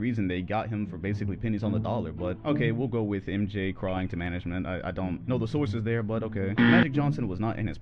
reason they got him for basically pennies on the dollar, but okay, we'll go with MJ crying to management. I, I don't know the sources there, but okay. Magic Johnson was not in his